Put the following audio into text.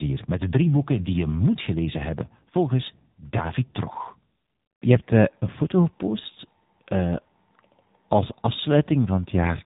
met de drie boeken die je moet gelezen hebben volgens David Troch. Je hebt eh, een foto gepost eh, als afsluiting van het jaar